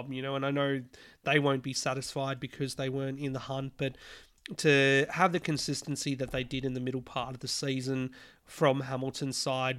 you know. And I know they won't be satisfied because they weren't in the hunt, but to have the consistency that they did in the middle part of the season from Hamilton's side